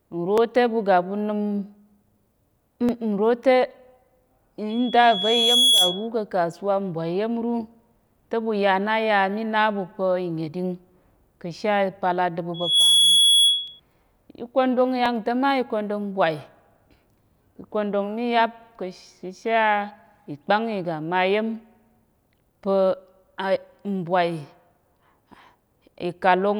nrote ɓugaɓu nim nrote ndava̱ iyem garu ka kasuwa mbwai iyem ru teɓuya naya mi naɓu pa̱ inyeɗing ka̱she pal adubu pa̱ parim ikondong yangta̱ma ikondong bwai ikondong miyap kishi a ikpang. iga mayem pa̱ a nbwai ikalong